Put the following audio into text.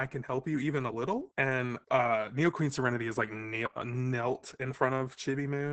can help you even a little? And uh, Neo Queen Serenity is like kneel- knelt in front of Chibi Moon